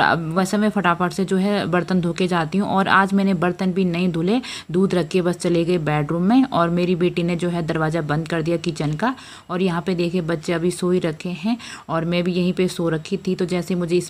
वैसे मैं फटाफट से जो है बर्तन धो के जाती हूँ और आज मैंने बर्तन भी नहीं धुले दूध रख के बस चले गए बेडरूम में और मेरी बेटी ने जो है दरवाज़ा बंद कर दिया किचन का और यहाँ पर देखे बच्चे अभी सो ही रखे हैं और मेरे मैं भी यहीं पे सो रखी थी तो जैसे मुझे